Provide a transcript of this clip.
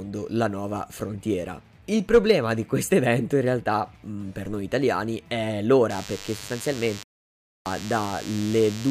mondo la nuova frontiera. Il problema di questo evento in realtà mm, per noi italiani è l'ora perché sostanzialmente va dalle